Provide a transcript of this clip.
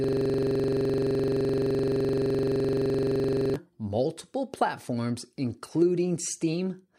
build on multiple platforms, including Steam?